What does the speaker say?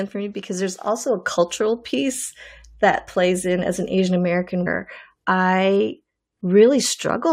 in for me because there's also a cultural piece that plays in as an Asian American where I really struggle